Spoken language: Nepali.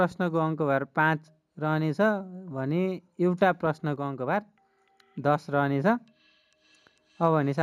प्रश्नको अङ्कभार पाँच रहनेछ भने एउटा प्रश्नको अङ्कभार दस रहनेछ अब भने